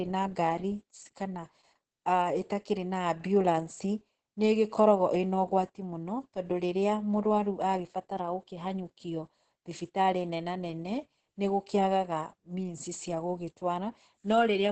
na ngari ici kana ĩtakĩrĩ na amburanici nĩgĩkoragwo ĩna ũgwati mũno, tondũ rĩrĩa mũrwaru agĩbatara kũhanyũkio thibitarĩ nena nene nĩ gũkĩagaga means cia gũgĩtwara. No rĩrĩa